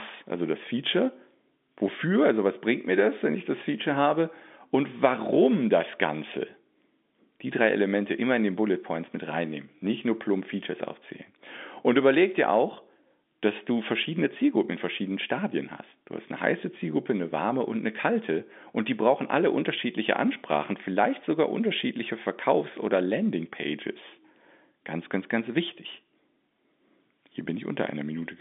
also das Feature, wofür, also was bringt mir das, wenn ich das Feature habe und warum das Ganze. Die drei Elemente immer in den Bullet Points mit reinnehmen, nicht nur plump Features aufzählen. Und überleg dir auch, dass du verschiedene Zielgruppen in verschiedenen Stadien hast. Du hast eine heiße Zielgruppe, eine warme und eine kalte und die brauchen alle unterschiedliche Ansprachen, vielleicht sogar unterschiedliche Verkaufs- oder Landingpages. Ganz, ganz, ganz wichtig. Hier bin ich unter einer Minute